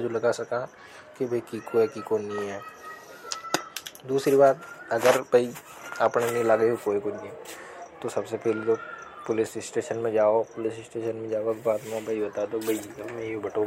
जो लगा सका कि वह की को है की। नहीं है दूसरी बात अगर बाई आपने नहीं लगे फोटो कुछ नहीं है तो सबसे पहले लो पुलिस स्टेशन में जाओ पुलिस। स्टेशन में जाएगा बात में भी बता तो भी में यह बटो